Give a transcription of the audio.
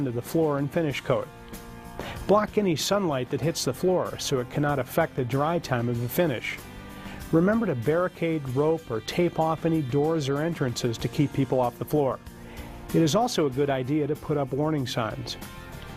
the floor and finish coat. Block any sunlight that hits the floor so it cannot affect the dry time of the finish. Remember to barricade, rope, or tape off any doors or entrances to keep people off the floor. It is also a good idea to put up warning signs.